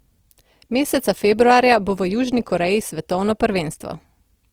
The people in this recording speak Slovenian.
Meseca februarja bo v Južni Koreji svetovno prvenstvo.